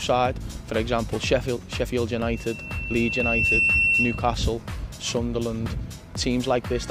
side. For example, Sheffield, Sheffield United, Leeds United, Newcastle, Sunderland, teams like this